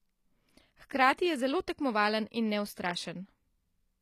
Hkrati je zelo tekmovalen in neustrašen.